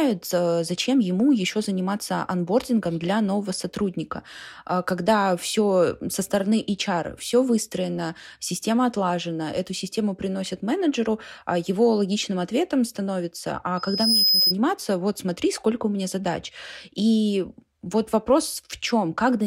э, зачем ему еще заниматься анбордингом для нового сотрудника. А, когда все со стороны HR, все выстроено, система отлажена, эту систему приносят менеджеру, а его логичным ответом становится, а когда мне этим заниматься, вот смотри, сколько у меня задач. И вот вопрос в чем? Как